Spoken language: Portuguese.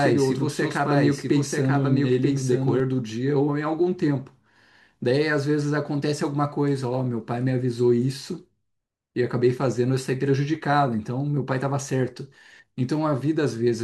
ou outro dos seus pais, e você acaba meio que pensando nele no decorrer do dia ou em algum tempo. Daí, às vezes, acontece alguma coisa, ó, meu pai me avisou isso e eu acabei fazendo, eu saí prejudicado, então meu pai estava certo. Então a vida às vezes